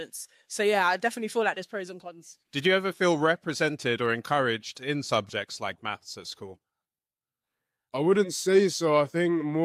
instance. So yeah, I definitely feel like there's pros and cons. Did you ever feel represented or encouraged in subjects like maths at school? I wouldn't say so. I think more